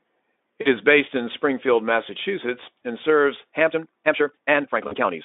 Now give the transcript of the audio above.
It is based in Springfield, Massachusetts and serves Hampden, Hampshire, and Franklin counties.